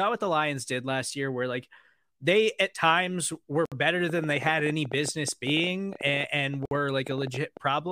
what the Lions did last year, where like they at times were better than they had any business being and, and were like a legit problem